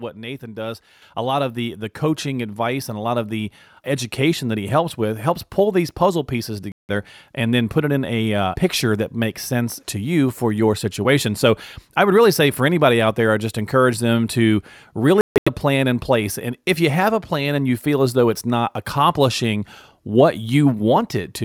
what Nathan does. A lot of the, the coaching advice and a lot of the education that he helps with helps pull these puzzle pieces together and then put it in a uh, picture that makes sense to you for your situation. So I would really say for anybody out there, I just encourage them to really get a plan in place. And if you have a plan and you feel as though it's not accomplishing what you want it to.